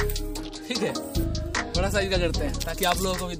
ठीक है बड़ा साइज का करते हैं ताकि आप लोगों को भी